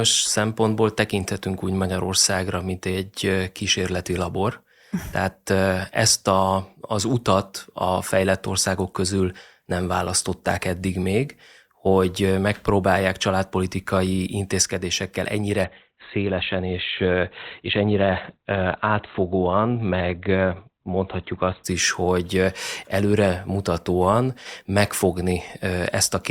szempontból tekinthetünk úgy Magyarországra, mint egy kísérleti labor, tehát ezt a, az utat a fejlett országok közül nem választották eddig még, hogy megpróbálják családpolitikai intézkedésekkel ennyire szélesen és, és ennyire átfogóan, meg mondhatjuk azt is, hogy előre mutatóan megfogni ezt a